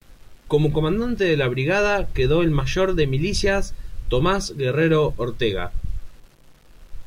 Como comandante de la brigada quedó el mayor de milicias Tomás Guerrero Ortega.